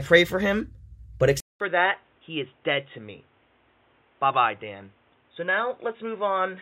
pray for him. But except for that, he is dead to me. Bye bye, Dan. So now let's move on